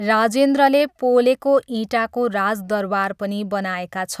राजेन्द्रले पोलेको इँटाको राजदरबार पनि बनाएका